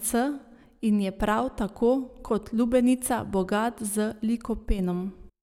C in je prav tako kot lubenica bogat z likopenom.